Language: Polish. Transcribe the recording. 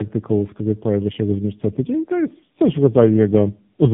artykułów, który pojawia się również co tydzień. To jest coś w rodzaju jego